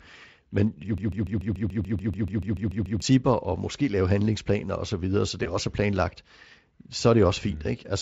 Men jo principper, og måske lave handlingsplaner osv., så, videre, så det også er planlagt, så er det også fint. Ikke? Altså,